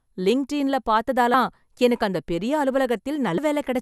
linked இன்ல பார்த்ததாலதான், எனக்கு அந்த பெரிய அலுவலகத்தில் நல்ல வேலை